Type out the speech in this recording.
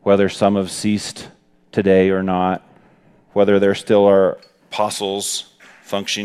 whether some have ceased today or not, whether there still are apostles functioning